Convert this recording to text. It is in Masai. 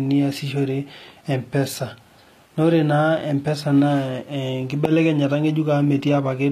teniasishore mpesa. Naa ore naa mpesa naa inkibelekenyat nkejuk amu metii apake